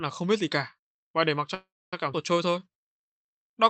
là không biết gì cả và để mặc cho cảm tuột trôi thôi. Đó